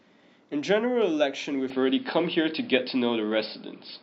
in General Election we've already come here to get to know the residents